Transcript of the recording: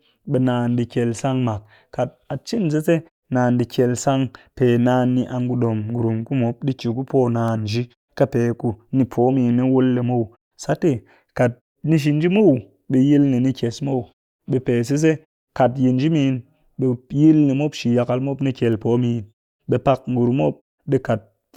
naan pe kyel sang mak kat a cin sise ɓe naan ɗi kyel sang, pe naan ni a ngu ɗom ngurum ku mop ɗi ki ku poo naan nji ka pe ku poo min ni wul ɗi muw, sat te “kat ni shi nji muw ɓe yil ni ni kyes muw” ɓe pe sise, kat yi nji min ɓe yil ni mop shi yakal mop ni kyel poo min ɓe pak ngurum mop dikat